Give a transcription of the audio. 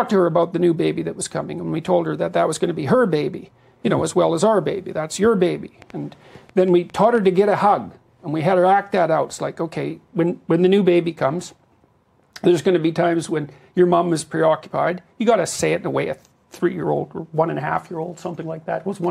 to her about the new baby that was coming, and we told her that that was going to be her baby, you know, as well as our baby. That's your baby. And then we taught her to get a hug, and we had her act that out. It's like, okay, when when the new baby comes, there's going to be times when your mom is preoccupied. You got to say it in a way a three year old or one and a half year old, something like that, was one